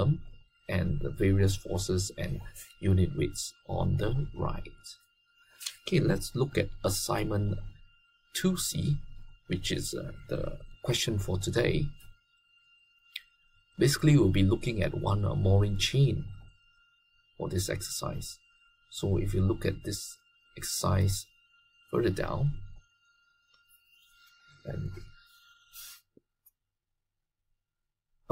and the various forces and unit weights on the right. Okay, let's look at assignment 2C, which is uh, the question for today. Basically, we'll be looking at one uh, mooring chain for this exercise. So if you look at this exercise further down, and a